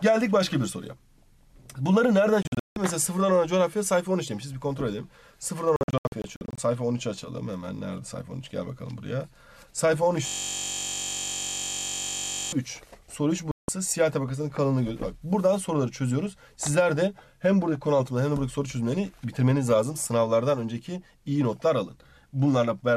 Geldik başka bir soruya. Bunları nereden çözüyoruz? Tabii mesela sıfırdan ona coğrafya sayfa 13 demişiz. Bir kontrol edelim. Sıfırdan ona coğrafya açıyorum. Sayfa 13 açalım. Hemen nerede sayfa 13? Gel bakalım buraya. Sayfa 13'te 3. Soru 3 burası. Siyah tabakasının kalınlığı göz. Bak buradan soruları çözüyoruz. Sizler de hem buradaki konu altında hem de buradaki soru çözümlerini bitirmeniz lazım. Sınavlardan önceki iyi notlar alın. Bunlarla